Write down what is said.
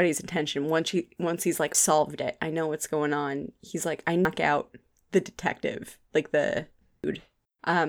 attention, once he once he's like, solved it. I know what's going on." He's like, "I need knock out the detective, like the dude. Um,